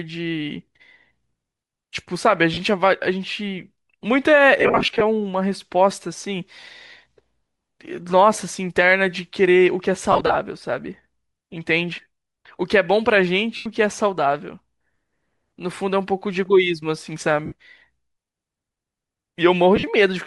de, tipo, sabe? A gente, ava- a gente, muito é, eu acho que é uma resposta, assim, nossa, assim, interna de querer o que é saudável, sabe? Entende? O que é bom pra gente, o que é saudável. No fundo é um pouco de egoísmo, assim, sabe? E eu morro de medo de